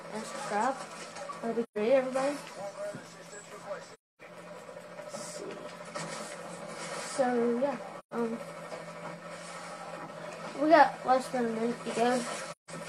And subscribe. That'd be great, everybody. Let's see. So, yeah. Um, we got less than a minute to go.